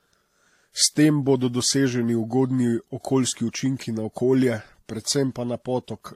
S tem bodo doseženi ugodni okoljski učinki na okolje, predvsem pa na potok